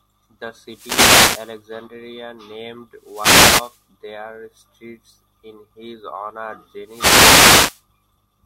The City of Alexandria named one of their streets in his honor, Janney's Lane.